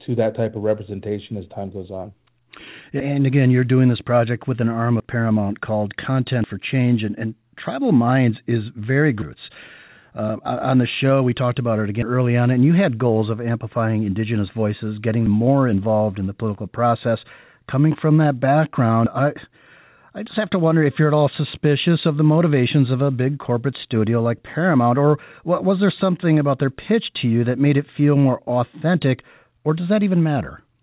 to that type of representation as time goes on. And again, you're doing this project with an arm of Paramount called Content for Change. And, and Tribal Minds is very grassroots. Uh, on the show, we talked about it again early on, and you had goals of amplifying indigenous voices, getting them more involved in the political process. Coming from that background, I, I just have to wonder if you're at all suspicious of the motivations of a big corporate studio like Paramount, or what, was there something about their pitch to you that made it feel more authentic, or does that even matter?